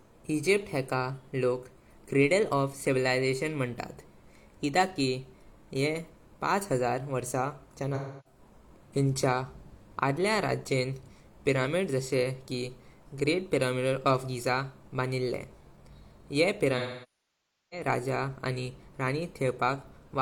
इजिप्त हेका लोग 'cradle of civilization' मनतात, किद्यक कि ये पाच हजार वर्षा चान हिंचेर आदल्या राजें पिरामिड जशे की ग्रेट पिरामिड ऑफ गिझा बनिलें। ये पिरामिड राजा आनी राणी ठेवपाक